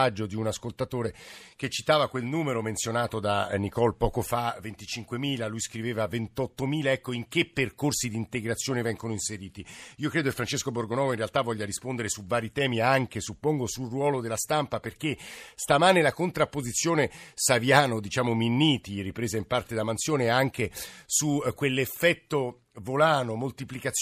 di un ascoltatore che citava quel numero menzionato da eh, Nicole poco fa, 25.000, lui scriveva 28.000, ecco in che percorsi di integrazione vengono inseriti. Io credo che Francesco Borgonovo in realtà voglia rispondere su vari temi, anche suppongo sul ruolo della stampa, perché stamane la contrapposizione Saviano, diciamo Minniti, ripresa in parte da Mansione, anche su eh, quelle quell'effetto volano, moltiplicazione